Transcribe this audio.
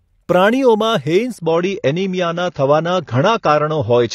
પ્રાણીઓમાં, Heinz body એનિમિયાનાં થવાના ઘણા કારણો હોય